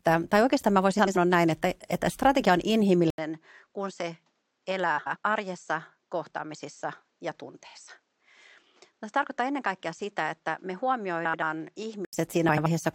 tai oikeastaan mä voisin sanoa näin, että, että strategia on inhimillinen, kun se elää arjessa kohtaamisissa ja tunteissa. No, se tarkoittaa ennen kaikkea sitä, että me huomioidaan ihmiset siinä vaiheessa,